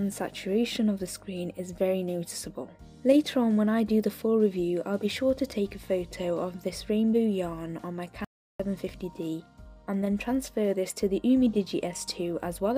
saturation of the screen is very noticeable. Later on when I do the full review I'll be sure to take a photo of this rainbow yarn on my Canon 750D and then transfer this to the Umi Digi S2 as well